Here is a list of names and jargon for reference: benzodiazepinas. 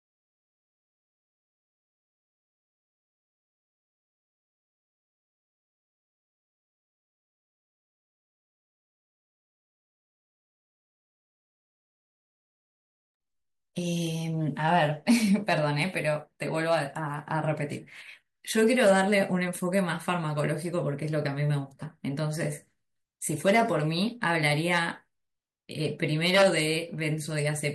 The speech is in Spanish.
Eh, a ver, perdón, eh, pero te vuelvo a, a- a repetir. Yo quiero darle un enfoque más farmacológico porque es lo que a mí me gusta. Entonces, si fuera por mí, hablaría eh, primero de benzodiazepinas,